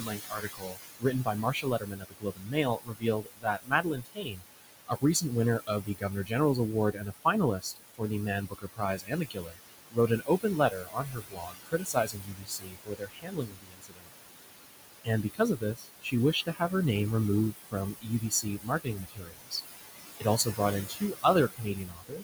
length article written by Marsha Lederman at the Globe and Mail revealed that Madeleine Thien, a recent winner of the Governor General's Award and a finalist for the Man Booker Prize and the Giller, wrote an open letter on her blog criticizing UBC for their handling of the incident. And because of this, she wished to have her name removed from UBC marketing materials. It also brought in two other Canadian authors,